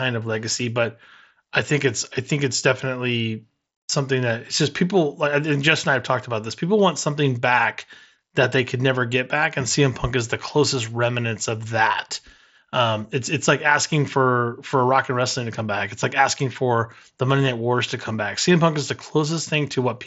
kind of legacy, but I think it's, I think it's definitely something that it's just people like and Jess and I have talked about this. People want something back that they could never get back, and CM Punk is the closest remnants of that. Um, it's it's like asking for for rock and wrestling to come back. It's like asking for the Monday Night Wars to come back. CM Punk is the closest thing to what